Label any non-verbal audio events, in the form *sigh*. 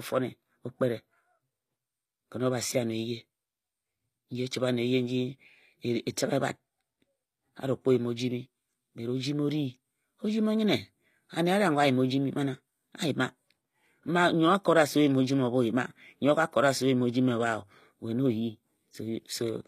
okpere kǝn Obhasi ano eye. Nji e chibhe ane eye nji etek e bhat a ro kpo yim ojimi *unintelligible* bot ojimi o ri, ojimi o nyine. Ane a ri ango a yima ojimi mana, a yima nnyo a kora se o yima ojimi obha o yima, nyo e ka kot wa se o yima ojimi o bha o we na oyi. We na o yo se